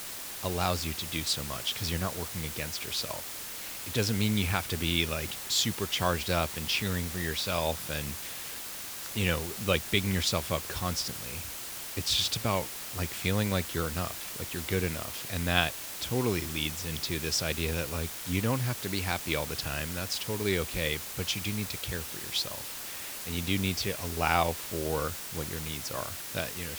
allows you to do so much because you're not working against yourself. It doesn't mean you have to be like super charged up and cheering for yourself and, you know, like bigging yourself up constantly. It's just about like feeling like you're enough, like you're good enough. And that totally leads into this idea that like you don't have to be happy all the time. That's totally okay, but you do need to care for yourself. And you do need to allow for what your needs are. That you know